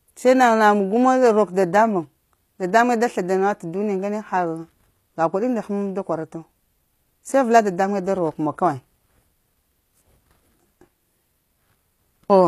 se na na gu muwa rok dadamuŋ, dadamuŋe da sladama t’ duniya ngane, ha ha gwaɗinda həmal da kwaratu, se avəla dadamuŋ da rok muwa kawai.